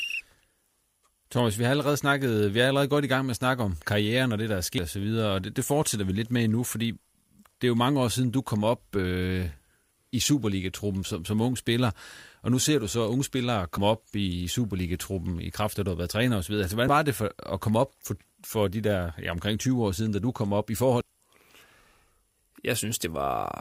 Thomas, vi har allerede snakket, vi er allerede godt i gang med at snakke om karrieren og det, der er sket og så videre, og det, det fortsætter vi lidt med nu, fordi det er jo mange år siden, du kom op øh, i Superliga-truppen som, som ung spiller, og nu ser du så unge spillere komme op i Superliga-truppen i kraft af, at du har været træner osv. Altså, hvordan var det for, at komme op for, for de der ja, omkring 20 år siden, da du kom op, i forhold Jeg synes, det var...